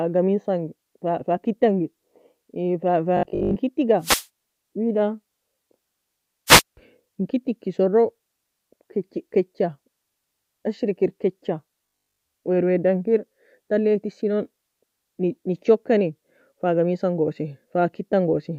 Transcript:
قميص fa kity angie, in kity ga kassure log kecha, talei tesie log wer wer dan necha fa قميص fa kitta engosie